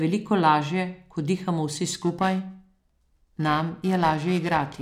veliko lažje, ko dihamo vsi skupaj, nam je lažje igrati.